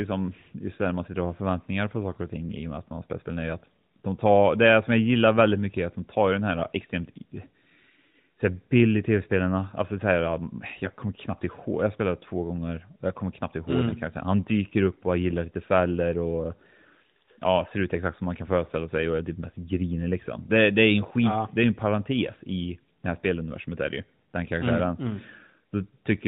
liksom, just det här man sitter och har förväntningar på saker och ting i och med att man spelar spel nu, att de tar, det som jag gillar väldigt mycket är att de tar ju den här extremt så här billig tv-spelarna. Alltså så här, jag kommer knappt ihåg. Jag spelade två gånger. och Jag kommer knappt ihåg mm. den karaktären. Han dyker upp och gillar lite fällor och ja, ser ut exakt som man kan föreställa sig och är typ mest grinig liksom. Det, det är en skit, ja. det är en parentes i det här speluniversumet är det ju. Den karaktären. Mm, mm. Då tycker